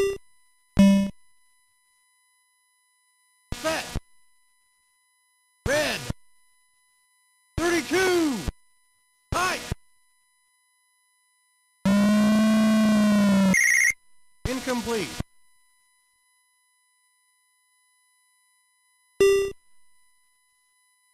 32. Mike. Incomplete.